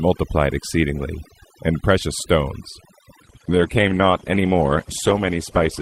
multiplied exceedingly, and precious stones. There came not any more so many spices